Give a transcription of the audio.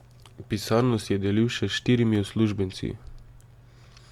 Pisarno si je delil še s štirimi uslužbenci.